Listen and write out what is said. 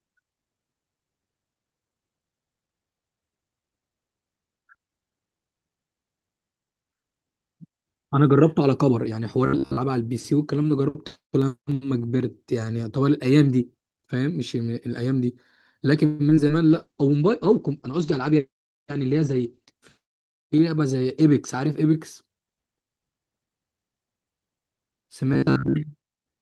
انا جربته على كبر يعني حوار الالعاب على البي سي والكلام ده جربته لما كبرت يعني طوال الايام دي فاهم مش م- الايام دي لكن من زمان لا او موبايل او كم انا قصدي العاب يعني اللي هي زي في لعبه زي ايبكس عارف ايبكس سمعت عن إيه؟